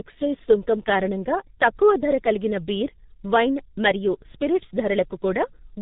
excise సుంకం కారణంగా తక్కువ ధర కలిగిన బీర్, వైన్ మరియు స్పిరిట్స్ ధరలకు కూడా